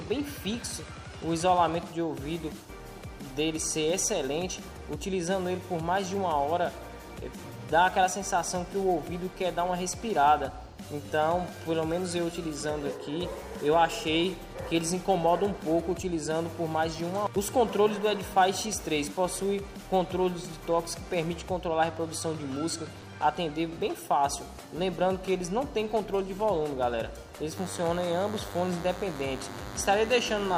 bem fixo, o isolamento de ouvido dele ser excelente, utilizando ele por mais de uma hora dá aquela sensação que o ouvido quer dar uma respirada. Então, pelo menos eu utilizando aqui, eu achei que eles incomodam um pouco utilizando por mais de uma. Os controles do Edify X3 possuem controles de toques que permite controlar a reprodução de música, atender bem fácil. Lembrando que eles não têm controle de volume, galera. Eles funcionam em ambos fones independentes. Estarei deixando na